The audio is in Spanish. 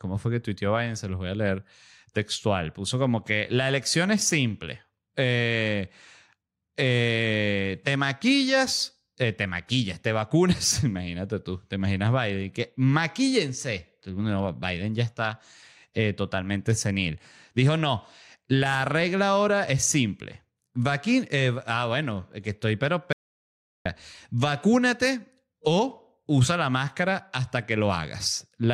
¿cómo fue que tuiteó Biden? Se los voy a leer textual. Puso como que la elección es simple. Eh, eh, te maquillas, eh, te maquillas, te vacunas, imagínate tú, te imaginas Biden, que maquíllense. Biden ya está totalmente senil. Dijo, no, la regla ahora es simple. Eh, ah, bueno, que estoy pero Vacúnate o usa la máscara hasta que lo hagas. La